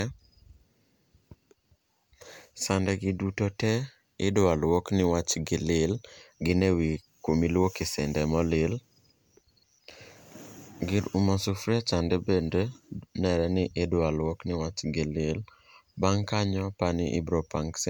Sande gi duto te, idwa luok niwach gilil. Gin ewi kuma iluoke sande molil. Gir umo sufuria chande bende nenre ni idwa luok niwach gilil. Bang' kanyo aparo ni ibiro pang